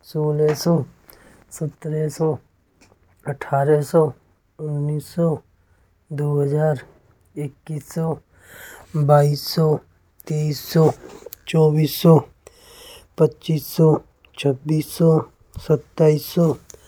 सोलह सौ, सत्रह सौ, अठारह सौ, उन्नीस सौ, दो हज़ार। इक्कीस सौ, बाइस सौ, तेईस सौ, चौबीस सौ, पच्चीस सौ, छब्बीस सौ, सत्ताईस सौ,